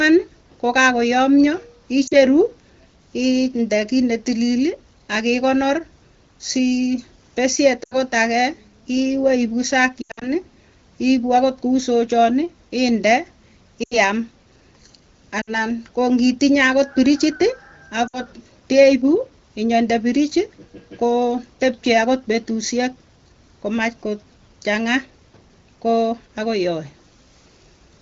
kokakoyamya icheru, inde kiit netilili akikonor sii pesyet akot agee iweipu sakiani, iipu akot kuu sochani inde, iam. Anan ko ngitinye akot fridge akot teipu inyonde fridge koo tepche akot petusyek, komach kot chang'a koo akoi yae.